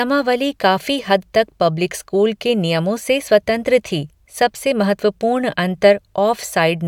नियमावली काफी हद तक पब्लिक स्कूल के नियमों से स्वतंत्र थी, सबसे महत्वपूर्ण अंतर ऑफसाइड